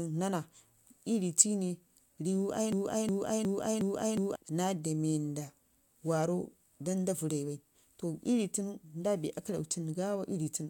nən nana, ii rii tiwu ne naa yadda warau dan da vərribai, nda bii akkəraucin,